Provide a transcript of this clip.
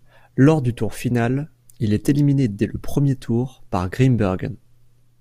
Lors du tour final, il est éliminé dès le premier tour par Grimbergen.